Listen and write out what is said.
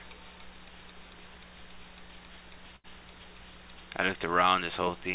I looked around this whole thing.